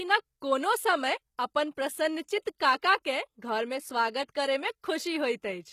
दिनक कोनो समय अपन प्रसन्नचित्त काकाकेँ घरमे स्वागत करयमे खुशी होइत अछि।